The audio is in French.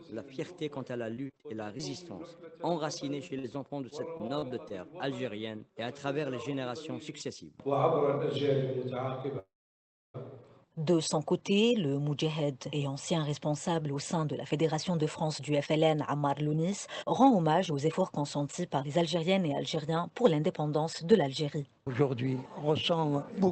la fierté quant à la lutte et la résistance enracinée chez les enfants de cette noble terre algérienne et à travers les générations successives. De son côté, le Mujahed et ancien responsable au sein de la Fédération de France du FLN, Ammar Lounis, rend hommage aux efforts consentis par les Algériennes et Algériens pour l'indépendance de l'Algérie. Aujourd'hui, on ressent